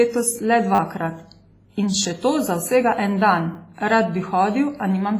letos le dvakrat, in še to za vsega en dan: "Rad bi hodil, a nimam